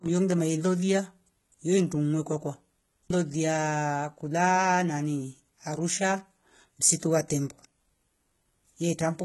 Uyumdo mailolia yendungwe kwakwa lolia ahh kula nani arusha msitu wa tembo yatampo